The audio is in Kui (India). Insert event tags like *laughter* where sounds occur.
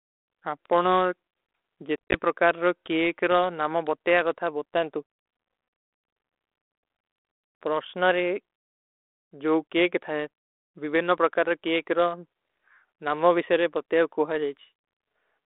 ଆପନା ଜିତ୍ତେ ପ୍ରକାର କେକର ନାମା ବତ୍ଯା କୋ ଥା ବତ୍ଯାନତୁ। *hesitation* ପ୍ରାସ୍ଣାରେ ଜୋ କେକ ଥାଯେ, ଵିଵେନ୍ନା ପ୍ରକାର କେକର ନାମା ଵିଶରେ ବତ୍ଯା କୁଛ ଜାଈଚ।